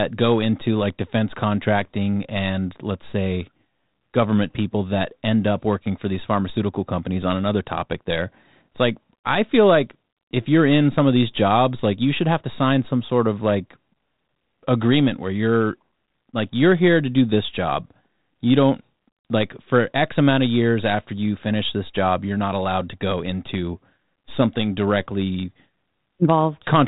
go into like defense contracting and let's say government people that end up working for these pharmaceutical companies on another topic there it's like i feel like if you're in some of these jobs like you should have to sign some sort of like agreement where you're like you're here to do this job you don't like for x amount of years after you finish this job you're not allowed to go into something directly involved